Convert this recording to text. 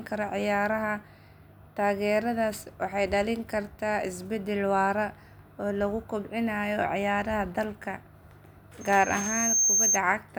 karo ciyaaraha. Taageeradaas waxay dhalin kartaa isbedel waara oo lagu kobcinayo ciyaaraha dalka, gaar ahaan kubadda cagta